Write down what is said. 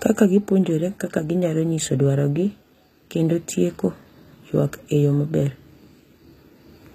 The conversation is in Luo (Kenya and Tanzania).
Kaka gipuonjore kaka ginyalo nyiso dwarogi kendo tieko ywak e yo maber.